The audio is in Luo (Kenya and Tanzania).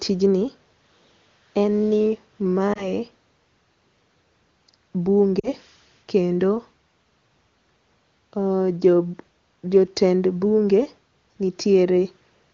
tijni, en ni mae bunge kendo jo tend bunge nitiere.